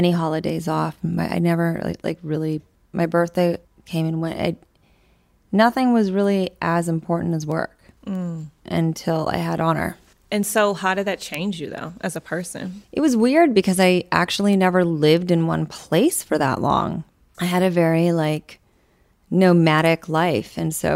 holidays off. My, I never like, like really my birthday came and went. I nothing was really as important as work mm. until I had Honor. And so, how did that change you though, as a person? It was weird because I actually never lived in one place for that long. I had a very like nomadic life. And so,